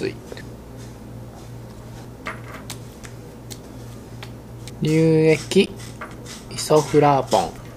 乳液イソフラーポン